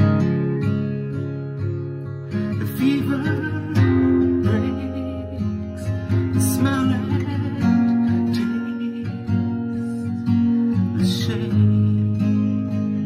fever breaks the smell and taste the shape